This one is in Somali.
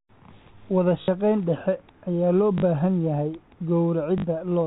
Wadashaqeyn dhexe ayaa loo baahan yahay gowracidda